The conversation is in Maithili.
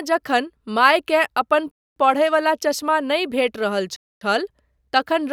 जखन मायकेँ अपन पढ़यवला चश्मा नहि भेटि रहल छल, तखन